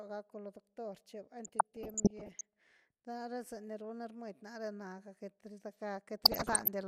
gaku lo doctor cheu, enty tiemgy nare zyni runa rmedi nare quit riaa’ dandia lo